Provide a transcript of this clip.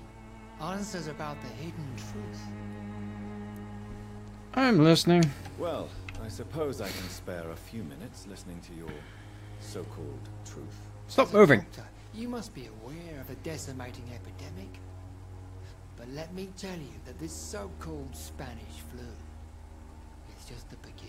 Answers about the hidden truth. I'm listening. Well, I suppose I can spare a few minutes listening to your so-called truth. Stop moving. Doctor, you must be aware of a decimating epidemic. But let me tell you that this so-called Spanish flu is just the